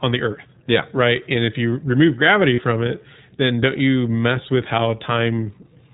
on the Earth. Yeah. Right. And if you remove gravity from it, then don't you mess with how time